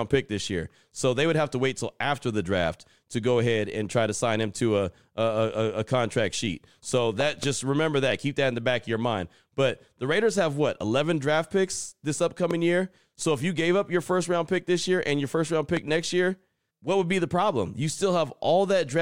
pick this year. So they would have to wait till after the draft to go ahead and try to sign him to a a, a, a contract sheet. So that just remember that. Keep that in the back of your mind. But the Raiders have what, 11 draft picks this upcoming year? So if you gave up your first round pick this year and your first round pick next year, what would be the problem? You still have all that